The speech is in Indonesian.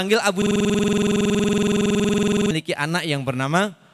Abu memiliki anak yang bernama